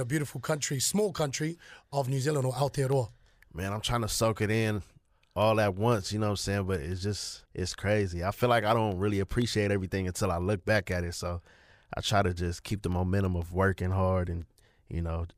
a beautiful country, small country of New Zealand or Aotearoa? Man, I'm trying to soak it in all at once, you know what I'm saying? But it's just it's crazy. I feel like I don't really appreciate everything until I look back at it. So I try to just keep the momentum of working hard and you know,